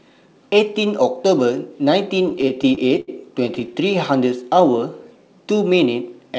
eighteen October nineteen eighty eight twenty three hours two fifty minute